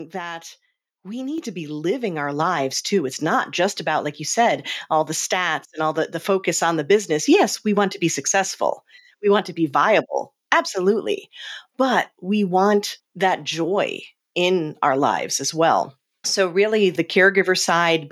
that we need to be living our lives too. It's not just about, like you said, all the stats and all the, the focus on the business. Yes, we want to be successful, we want to be viable. Absolutely. But we want that joy in our lives as well. So, really, the caregiver side